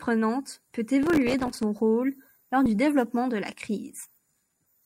prenante peut évoluer dans son rôle lors du développement de la crise.